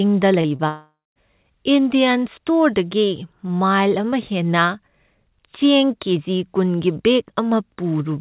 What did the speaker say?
ꯃꯤꯇꯤꯡꯗ ꯂꯩꯕ ꯏꯟꯗꯤꯌꯟ ꯁ꯭ꯇꯣꯔꯗꯒꯤ ꯃꯥꯏꯜ ꯑꯃ ꯍꯦꯟꯅ ꯆꯦꯡ ꯀꯦ. ꯖꯤ. ꯀꯨꯟꯒꯤ ꯕꯦꯛ ꯑꯃ ꯄꯨꯔꯨꯕꯗ